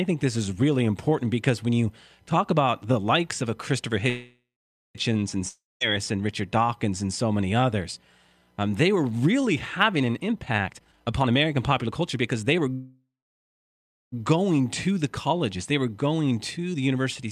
think this is really important because when you talk about the likes of a Christopher Hitchens and Harris and Richard Dawkins and so many others, um, they were really having an impact upon American popular culture because they were going to the colleges, they were going to the university